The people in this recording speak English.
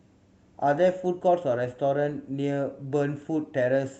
are there food courts or restaurant near Burnfoot Terrace